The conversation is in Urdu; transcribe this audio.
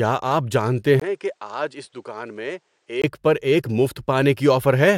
کیا آپ جانتے ہیں کہ آج اس دکان میں ایک پر ایک مفت پانے کی آفر ہے؟